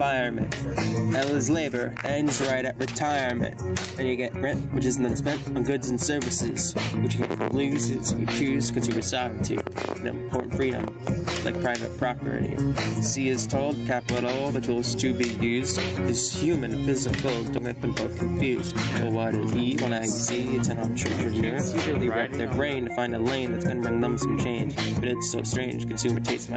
environment. L is labor, ends right at retirement. And you get rent, which is then spent on goods and services, which you can lose if you choose consumer sovereignty and important freedom like private property. C is told, capital, the tools to be used, is human, physical, don't get them both confused. So what is E? When I see it's an entrepreneur, they wreck their brain to find a lane that's gonna bring them some change. But it's so strange, consumer tastes might